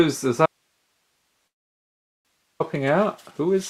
Is that popping out? Who is